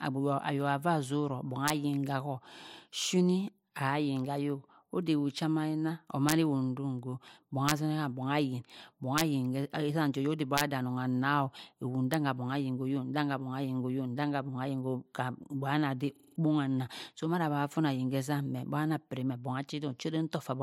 ayo avah zoroh beh ha yin ha ho nshini koh ayin khoyoh odey who chamina omang owuna dongha bong a zohe han song ayin bong ayin keh zam kho yob odey bong aden onong anagho owudangha bong ayin kloyo owundangha bong ayin khoyoh bong ah dey okpongha nah soh manda anong afonah ayin khe zam ghe. ochaden top abong